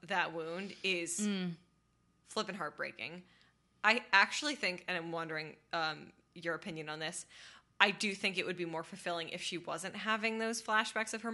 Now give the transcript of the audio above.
that wound is mm. flippin' heartbreaking. I actually think, and I'm wondering um, your opinion on this. I do think it would be more fulfilling if she wasn't having those flashbacks of her